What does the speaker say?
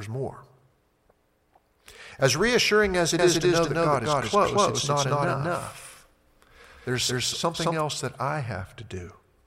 more. As reassuring as it is to know that God is close, it's not enough. There's something else that I have to do.